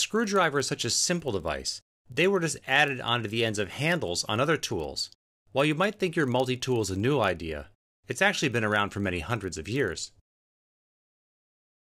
screwdriver is such a simple device. They were just added onto the ends of handles on other tools. While you might think your multi-tool is a new idea, it's actually been around for many hundreds of years.